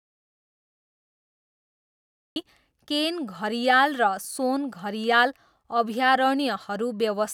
घडियाल केन घरियाल र सोन घरियाल अभयारण्यहरू व्यवस्थित